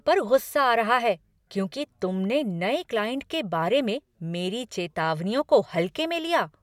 पर गुस्सा आ रहा है क्योंकि तुमने नए क्लाइंट के बारे में मेरी चेतावनियों को हल्के में लिया।